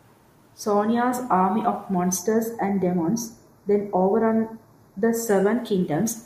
Sonia's army of monsters and demons then overrun the seven kingdoms